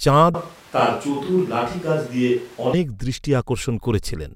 চাঁদ তাঁর চতুর লাঠি কাজ দিয়ে অনেক দৃষ্টি আকর্ষণ করেছিলেন।